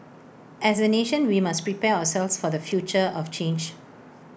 as A nation we must prepare ourselves for the future of change